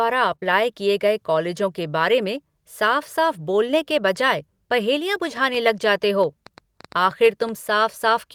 द्वारा अप्लाई किए गए कॉलेजों के बारे में साफ साफ बोलने के बजाय पहेलियाँ बुझाने लग जाते हो। आख़िर तुम साफ साफ